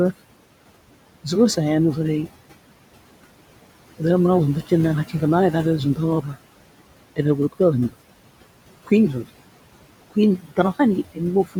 zigir saya nusurei zigir mire na zundu ciirna lakin mura ginnar na ina ara zundu re ini guru kaa kûyin zundu kûyin danare ni ini